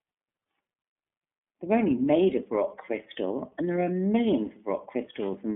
They're only made of rock crystal, and there are millions of rock crystals in